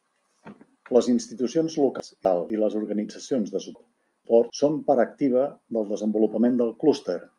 Les institucions locals i les organitzacions de suport són part activa del desenvolupament del clúster.